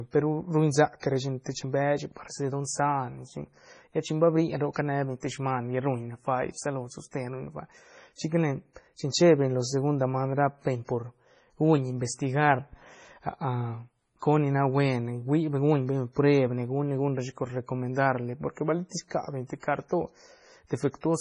pe ru ruñ sac rashi ne te chen beche parsi don sana chic lla chin ba brine ne roc cane beñ te sman ya ruñ ne fai rsa lo soste ne ruñne fai chic ca ne chin che beñ lo segunda man rap beñ por guñ investigar con ni nac buen ne hui beñ guñ beñ preeb ne guñ-guñ rashi recomendar li porque ba li tis ca beñ te car to defectuoso